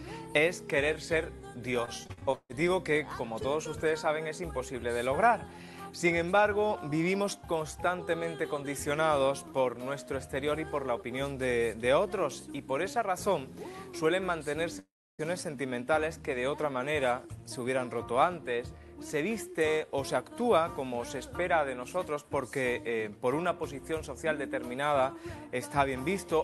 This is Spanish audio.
es querer ser Dios, objetivo que, como todos ustedes saben, es imposible de lograr. Sin embargo, vivimos constantemente condicionados por nuestro exterior y por la opinión de, otros y por esa razón suelen mantenerse relaciones sentimentales que de otra manera se hubieran roto antes, se viste o se actúa como se espera de nosotros porque eh, por una posición social determinada está bien visto